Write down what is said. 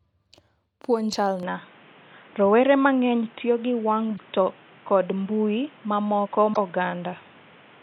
Puonjruok chalna' "rowere mang'eny tiyo gi wang' to kod mbuyi ma moko oganda.